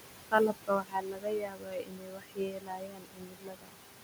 Qalabka waxaa laga yaabaa inay waxyeeleeyaan cimilada.